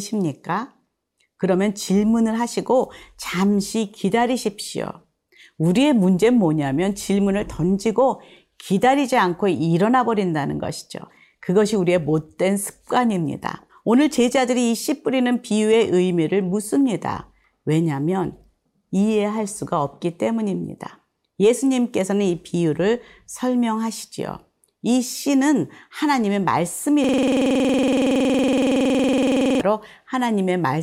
믿으십니까? 그러면 질문을 하시고 잠시 기다리십시오. 우리의 문제는 뭐냐면 질문을 던지고 기다리지 않고 일어나 버린다는 것이죠. 그것이 우리의 못된 습관입니다. 오늘 제자들이 이 씨 뿌리는 비유의 의미를 묻습니다. 왜냐하면 이해할 수가 없기 때문입니다. 예수님께서는 이 비유를 설명하시지요. 이 씨는 하나님의 말씀이다. 바로 하나님의